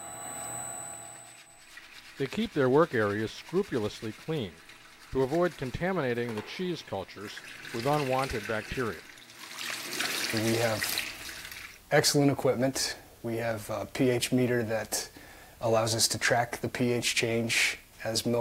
They keep their work areas scrupulously clean to avoid contaminating the cheese cultures with unwanted bacteria. We have excellent equipment. We have a pH meter that allows us to track the pH change as